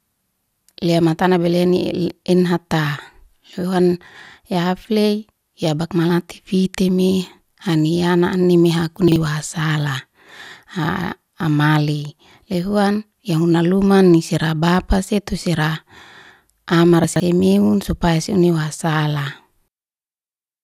Le amatana beleni enhata loy huan hehafley ya bak malati fitime an yana anime hakuni waha sal amali loy huan ya huna lumanni sera bapa si sera amara si meun supaya si huni waha sala.